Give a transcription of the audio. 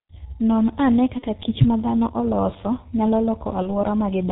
Non ane kaka kich ma dhano oloso, nyalo loko alwora ma